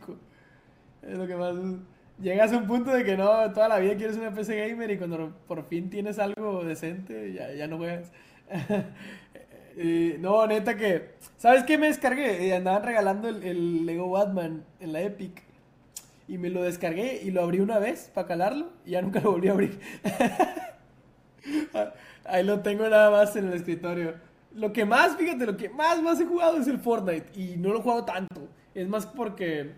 Es lo que más uso. Llegas a un punto de que no, toda la vida quieres una PC gamer y cuando por fin tienes algo decente, ya, ya no juegas. Eh, no, neta que, ¿sabes qué me descargué? Eh, andaban regalando el, el Lego Batman en la Epic. Y me lo descargué y lo abrí una vez para calarlo y ya nunca lo volví a abrir. Ahí lo tengo nada más en el escritorio. Lo que más, fíjate, lo que más más he jugado es el Fortnite y no lo he jugado tanto. Es más porque